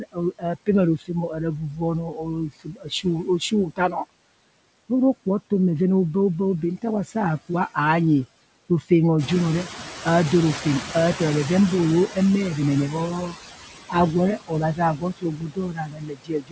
aa pema rofem ọ or avuvua onọọ or oshutana ọ soo ro kukho otun bhoven aobee abee abee nta gwo saa kabha aanyi rofem hojunore ado rofem athaa bheven bee ree mee remene bhọọ agwo re, obhazi agwo osogbo do nang nang reje ajo adaa